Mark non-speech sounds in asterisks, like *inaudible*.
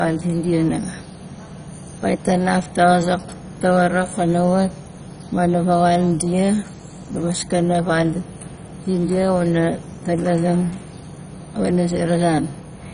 val zindia nanga kawit tanaf ta xazak tawarak kana wat ma na vawaul dia la maskana val zindia xuna *unintelligible* wana zera zan